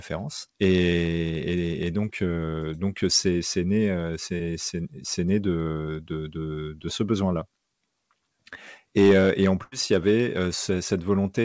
référence. Et, donc, donc c'est né, né de ce besoin-là. Et, en plus, il y avait cette volonté